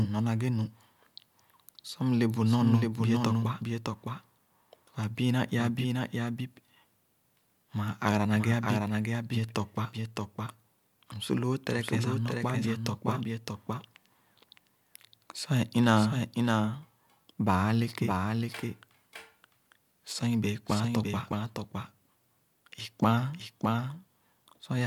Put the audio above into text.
m-nɔr naghe nu. Sor mle bu nɔr-nu bie tɔkpa, ba biina i abib, maa agara na ghe é abib bie tɔkpa. Mgu loo tere kẽn sah nɔr kpa bie tɔkpa. Sor ẽ ina baa-eleké, sor ibẽẽ kpããn tɔkpa. Sor ẽ ina baa-eleké, sor ibẽẽ kpããn tɔkpa, ikpããn. Sor